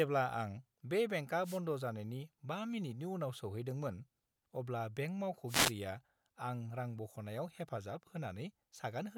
जेब्ला आं बे बेंकआ बन्द जानायनि 5 मिनिटनि उनाव सौहैदोंमोन, अब्ला बेंक मावख'गिरिआ आं रां बख'नायाव हेफाजाब होनानै सागान